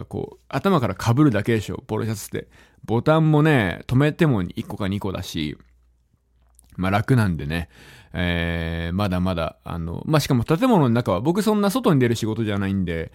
こう、頭から被るだけでしょ、ポロシャツって。ボタンもね、止めても1個か2個だし、まあ楽なんでね、えー、まだまだ、あの、まあしかも建物の中は、僕そんな外に出る仕事じゃないんで、